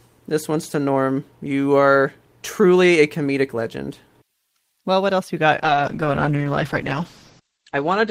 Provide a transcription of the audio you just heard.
this one's to Norm. You are truly a comedic legend. Well, what else you got uh, going on in your life right now? I wanted to